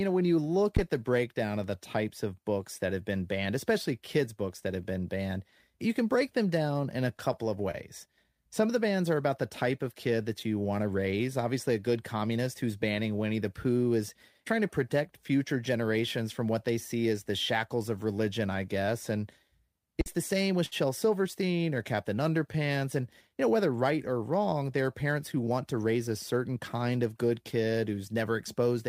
know, when you look at the breakdown of the types of books that have been banned, especially kids' books that have been banned, you can break them down in a couple of ways. Some of the bans are about the type of kid that you want to raise. Obviously, a good communist who's banning Winnie the Pooh is trying to protect future generations from what they see as the shackles of religion, I guess. And it's the same with Shel Silverstein or Captain Underpants. And, you know, whether right or wrong, there are parents who want to raise a certain kind of good kid who's never exposed